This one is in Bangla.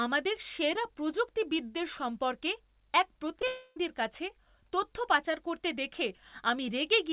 আমাদের সেরা প্রযুক্তিবিদদের সম্পর্কে এক প্রতিদ্বন্দ্বীর কাছে তথ্য পাচার করতে দেখে আমি রেগে